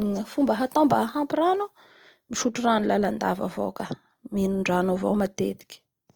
ny fomba hatao mba hahampy rano misotro rano lalalandava avao ka. Mino, ndrano avao matetiky.